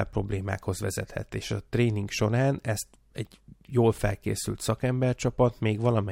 problémákhoz vezethet, és a tréning során ezt egy jól felkészült szakembercsapat még valamelyest